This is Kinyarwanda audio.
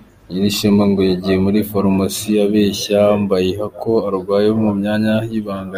Nyirishema ngo yagiye muri farumasi abeshya Mbayiha ko arwaye mu myanya y’ibanga